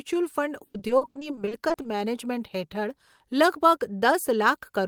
mutual fund ઉદ્યોગની મિલકત management હેઠળ લગભગ દસ લાખ